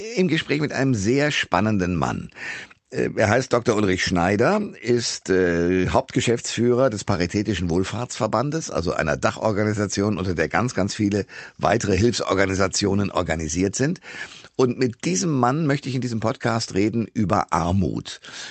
im Gespräch mit einem sehr spannenden Mann. Äh, er heißt Dr. Ulrich Schneider, ist äh, Hauptgeschäftsführer des Paritätischen Wohlfahrtsverbandes, also einer Dachorganisation, unter der ganz, ganz viele weitere Hilfsorganisationen organisiert sind. Und mit diesem Mann möchte ich in diesem Podcast reden über Armut.